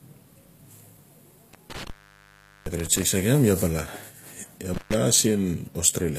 again iaa la siin. Australia